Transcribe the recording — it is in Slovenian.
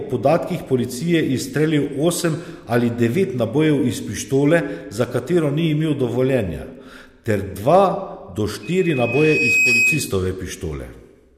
podatkih policije izstrelil osem ali devet nabojev iz pištole, za katero ni imel dovoljenja, ter dva do štiri naboje iz policistove pištole.